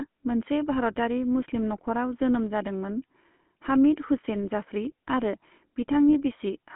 मोनसे भारतारि मुस्लिम नखराव जोनोम जादों मोन, हामिद हुसैन जाफरी आरो बिथांनि बिसि